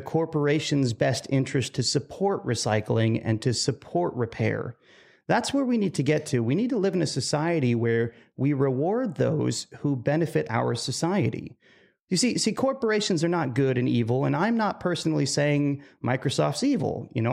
corporation's best interest to support recycling and to support repair. That's where we need to get to. We need to live in a society where we reward those who benefit our society. You see, see, corporations are not good and evil, and I'm not personally saying Microsoft's evil. You know,